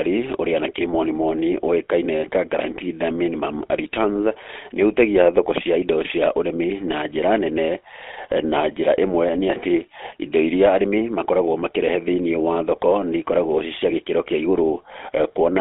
ũrĩa na kĩmonimoni ũĩkaine ta guaranteed minimum returns. Nĩ ũhutagia thoko cia indo cia ũrĩmi na njĩra nene. Na njĩra ĩmwe nĩ atĩ, indo irĩa arĩmi makoragwo makĩrehe thĩiniĩ wa thoko nĩ ikoragwo ciĩ cia gĩkĩro kia igũrũ, kũona